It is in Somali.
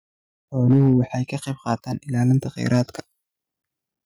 Xooluhu waxay ka qaybqaataan ilaalinta kheyraadka.